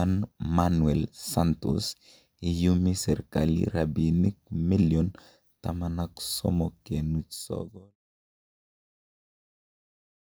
Manuel Santos iyumi Serikali rabinik million $13.9